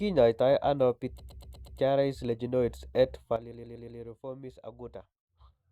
kinyoitaino pityriasis lichenoides et varioliformis acuta